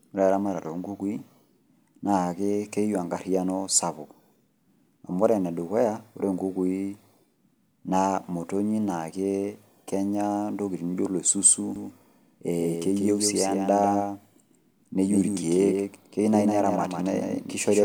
naa ore eramatare naa keyieu enkariano sapuk amu ore enedukuya ore nkukui naa kenya ntokitin naijo enkoilepo , keyieu si endaa neyieu irkiek , keyieu nai neramati ,kishori